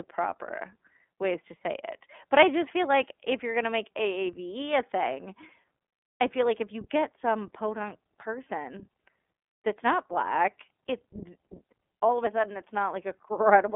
proper ways to say it. But I just feel like if you're going to make AAVE a thing, I feel like if you get some podunk person that's not black, it all of a sudden it's not like a credible